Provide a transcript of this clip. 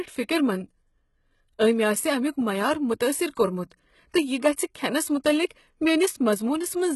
پیٹھ فکر مند۔ أمۍ آسہ امیک معیار متٲثر کوٚرمت تہٕ یہ گژھہٕ کھینس متعلق میٲنس مضمونس منٛز